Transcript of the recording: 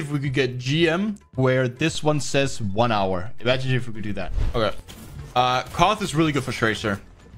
if we could get GM where this one says one hour. Imagine if we could do that. Okay. Uh, Koth is really good for Tracer.